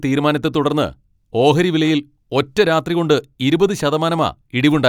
തീരുമാനത്തെ തുടർന്ന് ഓഹരി വിലയിൽ ഒറ്റരാത്രികൊണ്ട് ഇരുപത് ശതമാനമാ ഇടിവുണ്ടായത്.